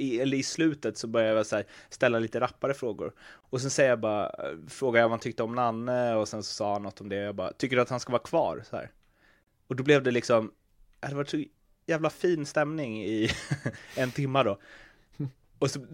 i, eller i slutet så börjar jag så här, ställa lite rappare frågor. Och sen säger jag bara, eh, frågar jag vad han tyckte om Nanne och sen så sa han något om det Och jag bara, tycker du att han ska vara kvar? Så här. Och då blev det liksom, det var så jävla fin stämning i en timme då. Och så,